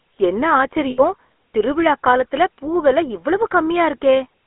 என்ன ஆச்சரியம் திருவிழா காலத்துல பூ விலை இவ்வளவு கம்மியா இருக்கே.